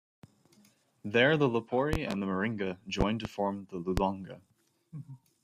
There the Lopori and the Maringa join to form the Lulonga.